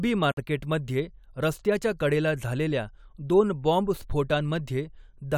मार्केटमध्ये रस्त्याच्या कडेला झालेल्या दोन बॉम्बस्फोटांमध्ये